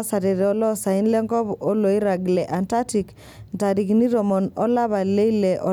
netaasate teolosaen lenkop oloirag le Antartic ntarikini tomon olapa leile